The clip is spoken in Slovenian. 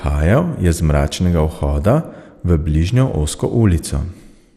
Prihajal je z mračnega vhoda v bližnjo ozko ulico.